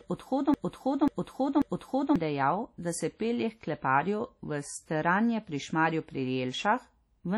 dejal, da se pelje h kleparju v Stranje pri Šmarju pri Jelšah,